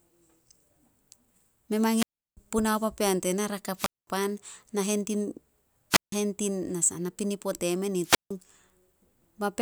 mei mangin puna papean tena ra ka papan nahen tin- nahen tin napinipo temen Papean